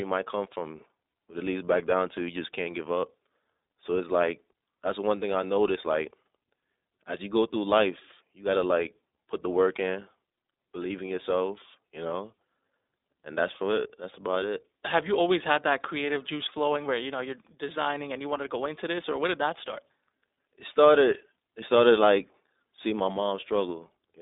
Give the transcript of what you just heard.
you might come from, but it leads back down to you just can't give up. So it's like that's one thing I noticed. Like as you go through life, you gotta like put the work in, believe in yourself. You know, and that's for it. That's about it. Have you always had that creative juice flowing where you know you're designing and you wanted to go into this, or where did that start? It started. It started like see my mom struggle. You